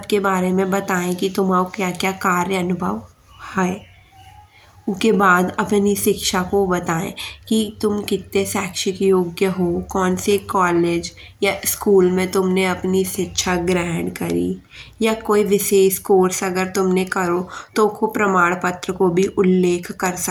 के बारे में बताएं कि तुमाओ क्या क्या कार्य अनुभव है। एके बाद अपनी शिक्षा को बताएं कि तुम कित्ते शैक्षिक योग्य हो। कौनसे कॉलेज या स्कूल में तुमने अपनी शिक्षा ग्रहण करी। या कोई विशेष कोर्स अगर तुमने करो तो उको प्रमाणपत्र को भी उल्लेख तुम कर